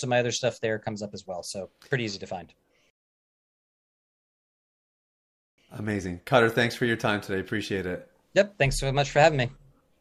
of my other stuff there comes up as well. So pretty easy to find. Amazing, Kutter. Thanks for your time today. Appreciate it. Yep. Thanks so much for having me.